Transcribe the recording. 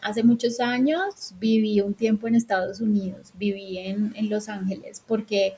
hace muchos años viví un tiempo en Estados Unidos, viví en, en Los Ángeles, porque